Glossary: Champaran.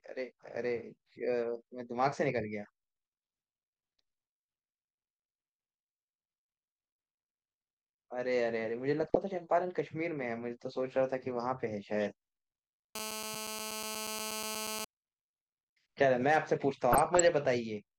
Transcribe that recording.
अरे अरे अ, मैं दिमाग से निकल गया अरे अरे अरे मुझे लगता था चंपारण कश्मीर में है मुझे तो सोच रहा था कि वहां पे है शायद चलो मैं आपसे पूछता हूँ आप मुझे बताइए